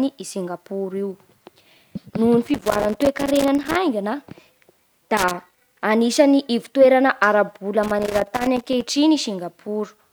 i Singapour io. Noho ny fivoaran'ny toe-karenagny haingana da anisan'ny ivo toerana ara-bola maneran-tany ankehitriny i Singapour.